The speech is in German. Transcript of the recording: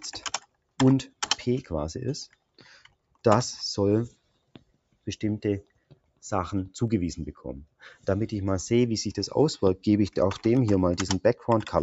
sitzt und P quasi ist. Das soll bestimmte Sachen zugewiesen bekommen. Damit ich mal sehe, wie sich das auswirkt, gebe ich auch dem hier mal diesen Background Color